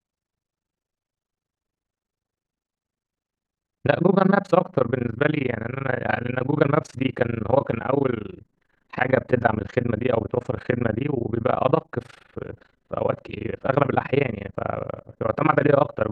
لا جوجل مابس اكتر بالنسبه لي يعني إن انا يعني لان جوجل مابس دي كان هو كان اول حاجه بتدعم الخدمه دي او بتوفر الخدمه دي وبيبقى ادق في في اوقات كي- في اغلب الاحيان يعني فيعتمد عليه اكتر